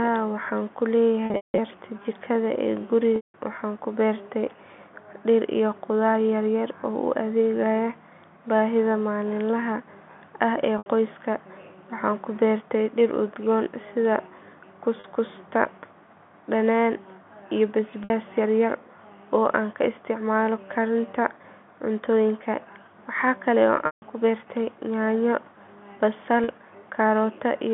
Haa waxaan ku leeyahay beerta jikada ee guriga waxaanan ku beertay dhir iyo khudaar yar yar oo u adeegaya baahida maalinlaha ah ee qoyska. Waxaan ku beertay dhir udgoon sida kuskusta, dhanaan, iyo basbaas yar yar oo aan ka isticmaalo karinta cuntooyinka. Waxaa kale oo ku beertay yaanyo, basal, karootada iyo